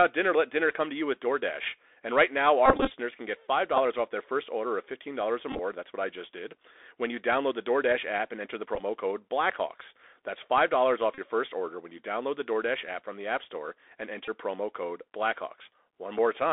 about dinner. Let dinner come to you with DoorDash. And right now, our listeners can get five dollars off their first order of fifteen dollars or more. That's what I just did. When you download the DoorDash app and enter the promo code Blackhawks, that's five dollars off your first order when you download the DoorDash app from the App Store and enter promo code Blackhawks. One more